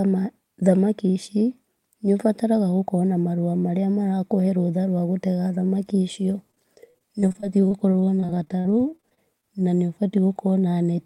thamaki ici nĩũbataraga gũkorwo na marũa marĩa marakũhe rũtha rwa gũtega thamaki icio, nĩũbatiĩ gũkorwo na gatarũ na nĩũbatiĩ gũkorwo na neti